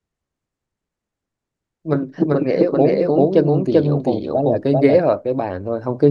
mình mình nghĩ bốn bốn chân thì còn một cái là cái ghế hoặc cái bàn thôi không cái